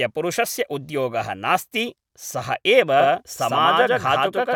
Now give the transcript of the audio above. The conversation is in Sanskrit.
पुरुषस्य उद्योगः नास्ति सः एव समाजघातुककार्याणि